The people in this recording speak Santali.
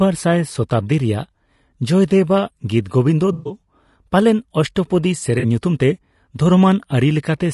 ᱥᱟᱭ ᱥᱚᱛᱟᱵᱫᱤ ᱨᱮᱭᱟᱜ ᱡᱚᱭᱫᱮᱵᱽᱟᱜ ᱜᱤᱛᱜᱳᱵᱤᱱᱫᱚ ᱫᱚ ᱯᱟᱞᱮᱱ ᱚᱥᱴᱚᱯᱚᱫᱤ ᱥᱮᱨᱮᱧ ᱧᱩᱛᱩᱢᱛᱮ ᱫᱚᱨᱚᱢᱟᱱ ᱟᱹᱨᱤ ᱞᱮᱠᱟᱛᱮ